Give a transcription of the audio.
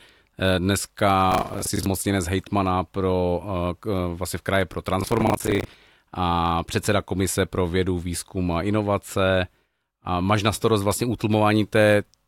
eh, dneska si zmocněnec hejtmana pro, vlastně v kraje pro transformaci a předseda komise pro vědu, výzkum a inovace a máš na starost vlastně utlumování té